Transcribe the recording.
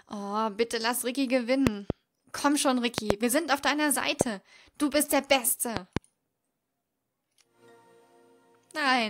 Oh, bitte lass Ricky gewinnen. Komm schon, Ricky, wir sind auf deiner Seite. Du bist der Beste. Nein.